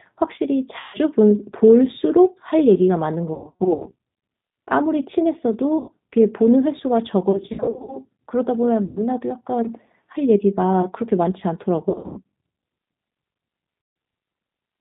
확실히 자주 본, 볼수록 할 얘기가 많은 것 같고, 아무리 친했어도 그게 보는 횟수가 적어지고, 그러다 보면 만나도 약간 할 얘기가 그렇게 많지 않더라고요.